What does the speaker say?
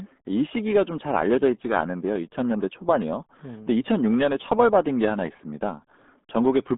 이 시기가 좀 잘 알려져 있지가 않은데요. 2000년대 초반이요. 음. 근데 2006년에 처벌받은 게 하나 있습니다. 전국에